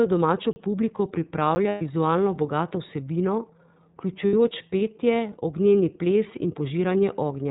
domačo publiko pripravlja vizualno bogato vsebino, vključujoč petje, ognjeni ples in požiranje ognja.